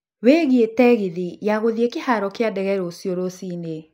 wiĩge tegithi ya gũthiĩ kĩharo ya ndege rũcio rũcinĩ